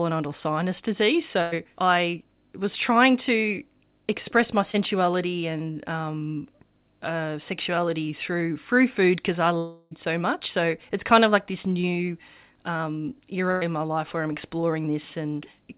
polynodal sinus disease. So I was trying to express my sensuality and um, uh, sexuality through through food because I love so much. So it's kind of like this new um, era in my life where I'm exploring this and